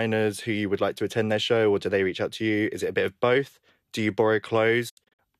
designers who you would like to attend their show, or do they reach out to you? Is it a bit of both? Do you borrow clothes?